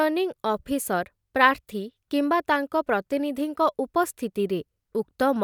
returning officer ପ୍ରାର୍ଥୀ କିମ୍ବା ତାଙ୍କ ପ୍ରତିନିଧିଙ୍କ ଉପସ୍ଥିତିରେ ଉକ୍ତ